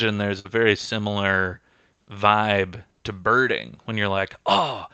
there's a very similar vibe to birding when you're like, oh,